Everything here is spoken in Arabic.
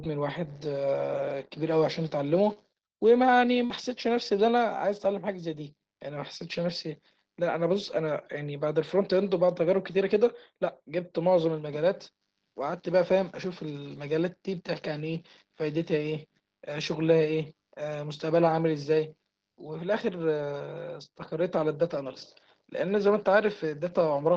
من واحد آه كبير قوي عشان اتعلمه وما يعني ما حسيتش نفسي ان انا عايز اتعلم حاجة زي دي يعني ما حسيتش نفسي لا انا بص انا يعني بعد الفرونت اند وبعد تجارب كتيرة كده لا جبت معظم المجالات وقعدت بقى فاهم اشوف المجالات دي بتحكي عن ايه فايدتها ايه آه شغلها ايه آه مستقبلها عامل ازاي وفي الاخر آه استقريت على الداتا اناليست لان زي ما انت عارف الداتا عمرها